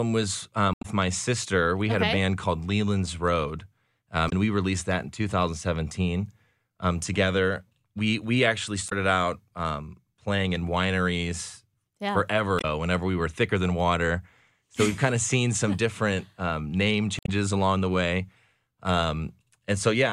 was um, with my sister. We had okay. a band called Leland's Road, um, and we released that in 2017 um, together. We we actually started out um, playing in wineries yeah. forever ago. Whenever we were thicker than water, so we've kind of seen some different um, name changes along the way. Um, and so, yeah,